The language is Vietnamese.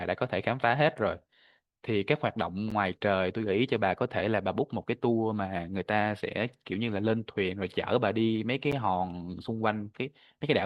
đã có thể khám phá hết rồi thì các hoạt động ngoài trời tôi nghĩ cho bà có thể là bà book một cái tour mà người ta sẽ kiểu như là lên thuyền rồi chở bà đi mấy cái hòn xung quanh cái mấy cái đảo